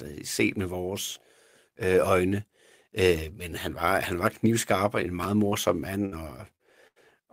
set med vores øh, øjne. Øh, men han var, han var knivskarp og en meget morsom mand, og,